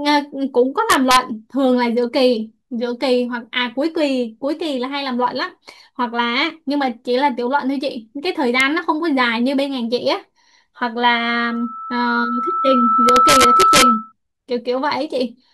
à, cũng có làm luận thường là giữa kỳ giữa kỳ hoặc à cuối kỳ cuối kỳ là hay làm luận lắm hoặc là nhưng mà chỉ là tiểu luận thôi chị cái thời gian nó không có dài như bên ngành chị á hoặc là Ờ, thuyết trình giữa kỳ là thuyết trình kiểu kiểu vậy chị